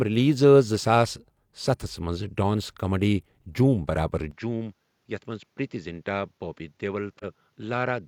release ٲس زٕساس ستس منٛز ڈانس کامیڈی جھوٗم برابر جھوٗم، یَتھ منٛز پریتی زنٹا، بوبی دیول، تہٕ لارا